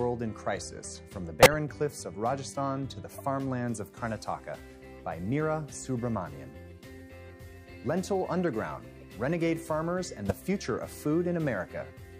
World in Crisis, From the Barren Cliffs of Rajasthan to the Farmlands of Karnataka by Meera Subramanian. Lentil Underground Renegade Farmers and the Future of Food in America